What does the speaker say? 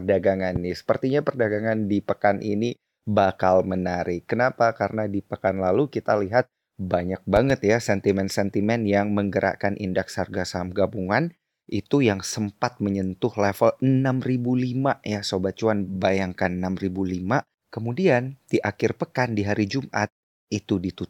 perdagangan nih. Sepertinya perdagangan di pekan ini bakal menarik. Kenapa? Karena di pekan lalu kita lihat banyak banget ya sentimen-sentimen yang menggerakkan indeks harga saham gabungan itu yang sempat menyentuh level 6005 ya sobat cuan bayangkan 6005 kemudian di akhir pekan di hari Jumat itu ditutup